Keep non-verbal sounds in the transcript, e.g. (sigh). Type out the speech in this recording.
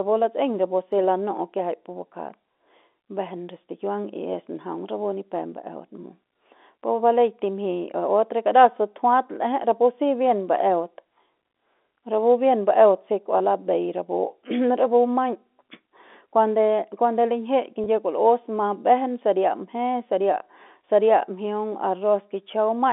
rapu lats'eiñ rapu si lanu'u kiajai pu bakja mbejen pu stikiuang y es njaung rapu ni pep baeut mut pu baleik timjik otro karat sutjuat l'eje sapu si bien baeut rapu bien baeut si kua lambei rapu (noise) rapu (noise) maiñ kuand kuande linjik kingyie kul'us mat mbejen saria mje saria saria mjiung arroz kichjau maiñ